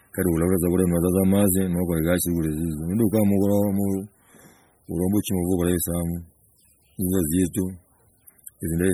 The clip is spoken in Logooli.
kali ulabula tza amatzi nokola egasi yiyo ninduka amukoloba mo olombe buchima bubwa bulahi sana zinguza zielu, nezindahi